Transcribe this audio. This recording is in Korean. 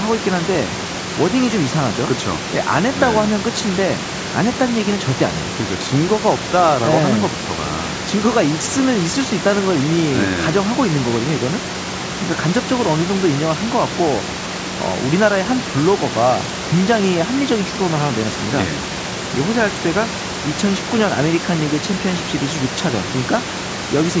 하고 있긴 한데 워딩이 좀 이상하죠. 그렇죠. 안 했다고 네. 하면 끝인데 안 했다는 얘기는 절대 안 해요. 그러니까 증거가 없다라고 예, 하는 것부터가 증거가 있으면 있을 수 있다는 걸 이미 네. 가정하고 있는 거거든요. 이거는 그러니까 간접적으로 어느 정도 인정을 한 것 같고 어, 우리나라의 한 블로거가 굉장히 합리적인 추론을 하나 내놨습니다. 네. 이 호세 알투베가 2019년 아메리칸 리그 챔피언십 시리즈 6차전 그러니까 여기서